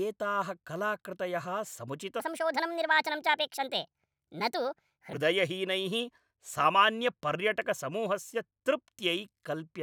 एताः कलाकृतयः समुचितसंशोधनं निर्वाचनं च अपेक्षन्ते, न तु हृदयहीनैः सामान्यपर्यटकसमूहस्य तृप्त्यै कल्प्यन्ते।